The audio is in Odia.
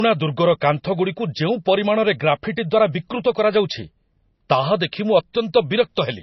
ଦୁର୍ଗର କାନ୍ଥଗୁଡ଼ିକୁ ଯେଉଁ ପରିମାଣରେ ଗ୍ରାଫିଟି ଦ୍ୱାରା ବିକୃତ କରାଯାଉଛି, ତାହା ଦେଖି ମୁଁ ଅତ୍ୟନ୍ତ ବିରକ୍ତ ହେଲି।